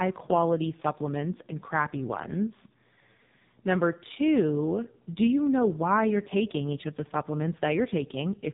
quality supplements and crappy ones? Number two, do you know why you're taking each of the supplements that you're taking if